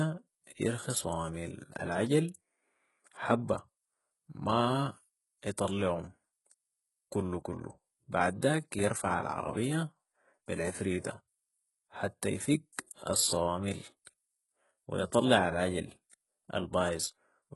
يرخي صواميل العجل حبه ما يطلعهم كلو كلو بعداك يرفع العربيه بالعفريته حتي يفك الصواميل ويطلع العجل البايظ